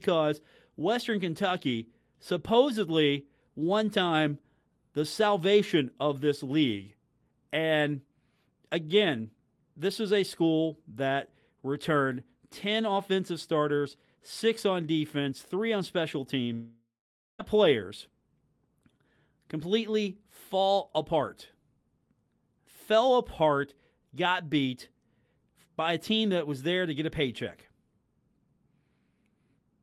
because Western Kentucky supposedly one time the salvation of this league. And again, this is a school that returned 10 offensive starters six on defense, three on special teams. players. Completely fall apart. Fell apart, got beat by a team that was there to get a paycheck.